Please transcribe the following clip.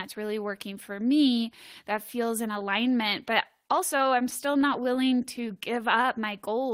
that's really working for me, that feels in alignment, but also I'm still not willing to give up my goals.